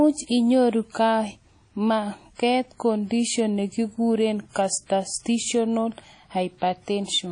imuch inyoru koimanagat condition nakikuren gestational hypertension